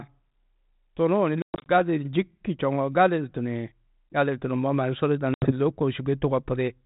tunuũ ni lôko gali di njîki čoŋoo gali di tuniĩ gali di tunummoó mannu suru yidanú, sûllo koo šûgoi tugopudi,